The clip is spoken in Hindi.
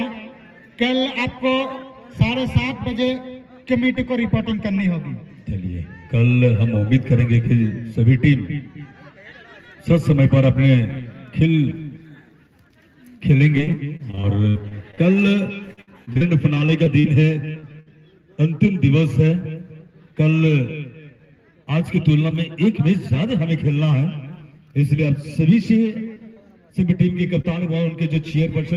कल आपको साढ़े सात बजे कमेटी को रिपोर्टिंग करनी होगी चलिए कल हम उम्मीद करेंगे कि सभी टीम सत समय पर अपने खेल खेलेंगे और कल ग्रैंड फनाले का दिन है अंतिम दिवस है कल आज की तुलना में एक मैच ज्यादा हमें खेलना है इसलिए आप सभी से सभी टीम के कप्तान व उनके जो चेयर पर्सन